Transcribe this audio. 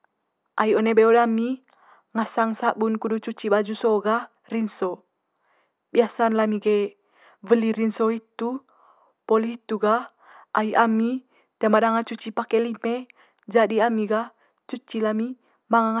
ai one beo dami ngasang sabun kudu cuci baju so'o gah rinso. Biasa'n lami ge weli rinso hitu poli hitu gah ai ami toe ma danga cuci pake lime jadi ami gah cuci lami manga